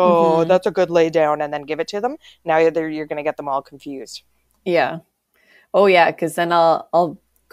oh mm-hmm. that's a good lay down and then give it to them now you're, you're gonna get them all confused yeah oh yeah because then i'll i'll